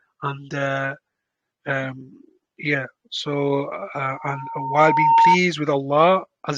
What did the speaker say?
and uh, um, yeah. So uh, and while being pleased with Allah as